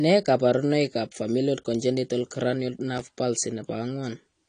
Nee kabarunoikab Familial Congenital cranial nerve palsy nebo ang'wan ?